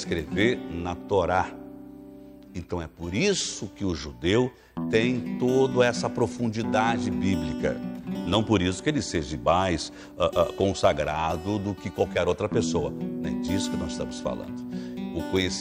escrever na Torá. Então é por isso que o judeu tem toda essa profundidade bíblica. Não por isso que ele seja mais uh, ah, uh, ah, consagrado do que qualquer outra pessoa. Não é disso que nós estamos falando. O